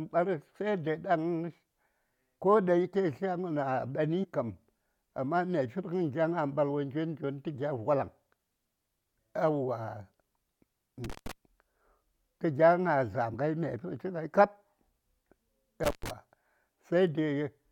ɓar sai dai daŋ ko dayake tlyagəna ɓani kam amma mya firgən gya ŋa mbalwantə njotn njotn tə gya vwalaŋ aeywa tə gya ŋa zam ŋai mya fir shi ŋai kab saidai